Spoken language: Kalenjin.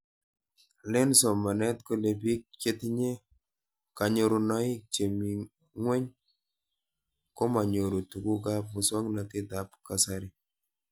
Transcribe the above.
Len somanet kole pik chetinye kanyorunoik chemii ng'weny komanyoru tuguk ab muswognatet ab kasari